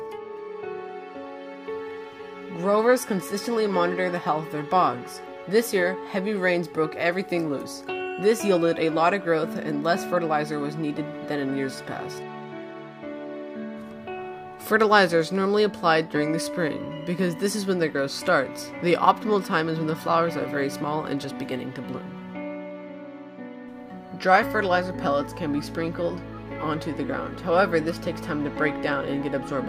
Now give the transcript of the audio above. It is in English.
Growers consistently monitor the health of their bogs. This year, heavy rains broke everything loose. This yielded a lot of growth and less fertilizer was needed than in years past. Fertilizer is normally applied during the spring, because this is when the growth starts. The optimal time is when the flowers are very small and just beginning to bloom. Dry fertilizer pellets can be sprinkled onto the ground, however this takes time to break down and get absorbed by